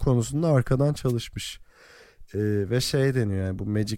konusunda arkadan çalışmış. E, ve şey deniyor yani bu Magic